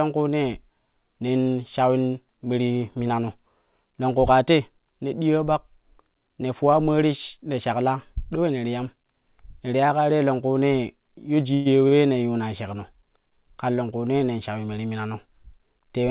longkuu nee nen shawin me ti minano. Longku kaa te diya bak ne fuwa mari ne shakla do ule ne ti yam, ne ti yai ka tei longkuunee. Yo jiya ulee ne yuunai shekno kan longkuunee nen shawin me ti mimano te ule